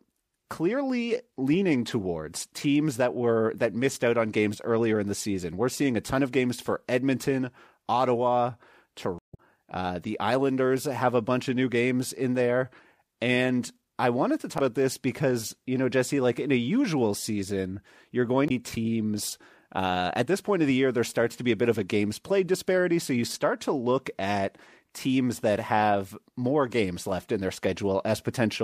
clearly leaning towards teams that were that missed out on games earlier in the season. We're seeing a ton of games for Edmonton, Ottawa, Toronto. Uh, the Islanders have a bunch of new games in there, and I wanted to talk about this because, you know, Jesse, like in a usual season, you're going teams. Uh, at this point of the year, there starts to be a bit of a games played disparity. So you start to look at teams that have more games left in their schedule as potential